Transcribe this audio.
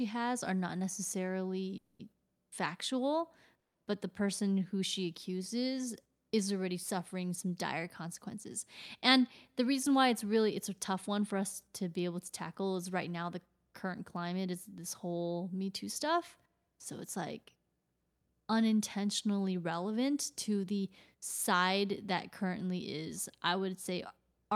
has are not necessarily factual, but the person who she accuses is already suffering some dire consequences. And the reason why it's really it's a tough one for us to be able to tackle is right now the current climate is this whole Me Too stuff. So it's like unintentionally relevant to the side that currently is, I would say,